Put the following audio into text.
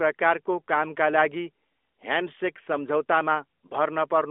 प्रकारको कामका लागि 'ह्यान्डसेक सम्झौता' मा भर